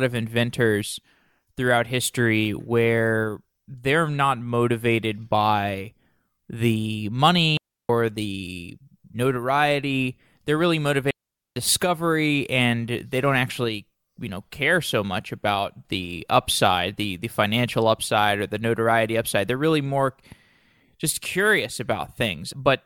of inventors throughout history where they're not motivated by the money or the notoriety. They're really motivated discovery and they don't actually, you know, care so much about the upside, the the financial upside or the notoriety upside. They're really more just curious about things. But